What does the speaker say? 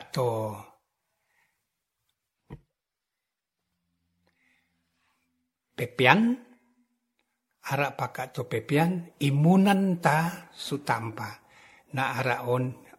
to pepian ara paka to pepian imunan ta su tampa na ara on